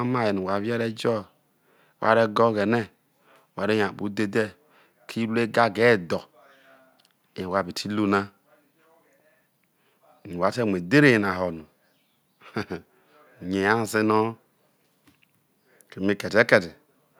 emano aye whe̱ avie rejo whare go̱ oghene whare yo akpo vdhedhe ke iruo egago edho eye wha bi tiru na ye no̱ wha te muedhere yina hono hehe uye nyazeno keme ke̱de̱